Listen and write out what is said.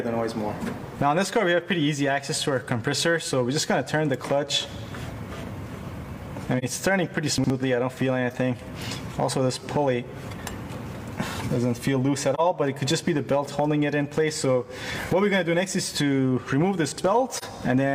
the noise more. Now in this car, we have pretty easy access to our compressor, so we're just going to turn the clutch. I mean, it's turning pretty smoothly. I don't feel anything. Also, this pulley doesn't feel loose at all, but it could just be the belt holding it in place. So what we're going to do next is to remove this belt and then